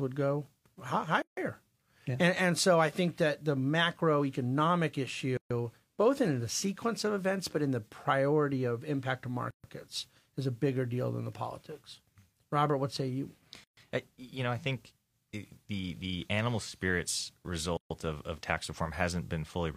would go higher, yeah. and and so I think that the macroeconomic issue, both in the sequence of events, but in the priority of impact to markets, is a bigger deal than the politics. Robert, what say you? Uh, you know, I think the the animal spirits result of, of tax reform hasn't been fully